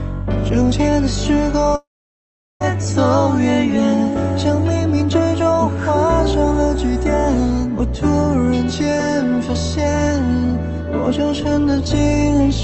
秋天的时候，越走越远，像冥冥之中画上了句点。我突然间发现，我纠缠的竟然是